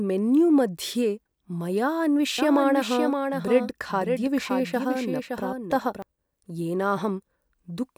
बेकरीमेन्यूमध्ये मया अन्विष्यमाणः ब्रेड्खाद्यविशेषः न प्राप्तः, येनाहं